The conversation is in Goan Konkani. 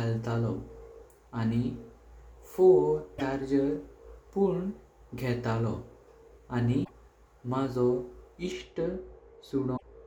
घालतलो। आणि फोन, चार्जर पण घेतलो आणि माजो इष्ट सुनो